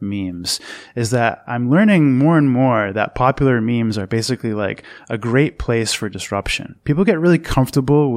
memes is that I'm learning more and more that popular memes are basically like a great place for disruption. People get really comfortable